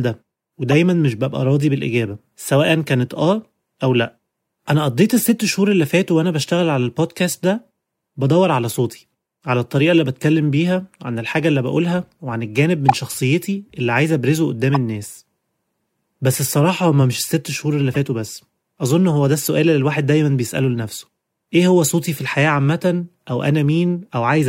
ده ودايما مش ببقى راضي بالإجابة سواء كانت آه أو لأ أنا قضيت الست شهور اللي فاتوا وأنا بشتغل على البودكاست ده بدور على صوتي على الطريقة اللي بتكلم بيها عن الحاجة اللي بقولها وعن الجانب من شخصيتي اللي عايز أبرزه قدام الناس بس الصراحة هما مش الست شهور اللي فاتوا بس أظن هو ده السؤال اللي الواحد دايما بيسأله لنفسه إيه هو صوتي في الحياة عامة أو أنا مين أو عايز